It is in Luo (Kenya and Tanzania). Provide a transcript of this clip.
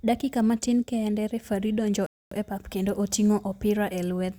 Dakika matin kende refari donjo e pap kendo otingo opirae lwete.